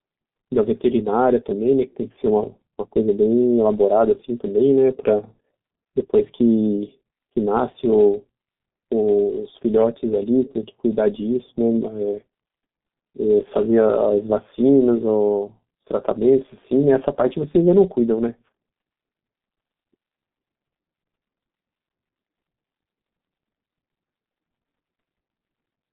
da veterinária também, né? Que tem que ser uma, uma coisa bem elaborada assim também, né? Para depois que, que nasce o, o- os filhotes ali, tem que cuidar disso, né? é, é, fazer as vacinas ou os tratamentos assim, né? Essa parte vocês já não cuidam, né?